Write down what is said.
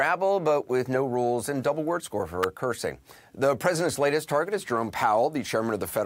Scrabble, but with no rules and double word score for cursing. The president's latest target is Jerome Powell, the chairman of the Federal